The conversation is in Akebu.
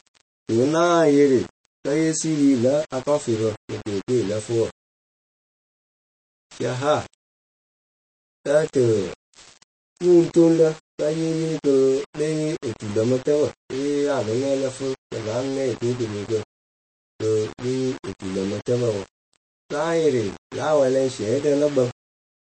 ŋwʊ ŋ náa yɩrɩ kǝ́ yée siiri lǝ̌ akɔfɩpǝ mɨ kookooe lǝ fɨ wǝ Fiahaa. lǝ́ǝ tɨ mɨ ŋ toŋ lǝ kǝ́ yée yee kɨ le yee otulǝmɨtǝpǝ kǝ́ yée yee anɨnɛɛ lǝ fɨ kɨ lǎ anɨnɛɛ yǝ ko kɨnyɨɨkǝ Kɨ le yee otulǝmɨtǝpǝ wǝ, láa yɩrɩ lǎ wɛlɛŋsiɛdǝ lǝ kpǝŋ